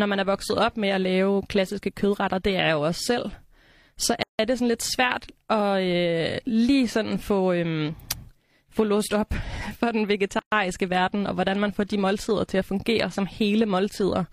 man er vokset op med at lave klassiske kødretter, det er jeg jo også selv, så er det sådan lidt svært at øh, lige sådan få, øh, få låst op for den vegetariske verden, og hvordan man får de måltider til at fungere som hele måltider.